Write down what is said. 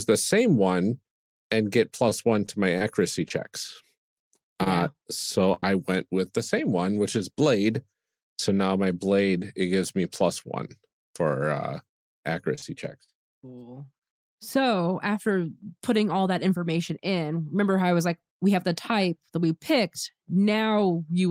the same one and get plus one to my accuracy checks. Uh, yeah. Uh, so I went with the same one, which is blade. So now my blade, it gives me plus one for uh, accuracy checks. Cool. So after putting all that information in, remember how I was like, we have the type that we picked. Now you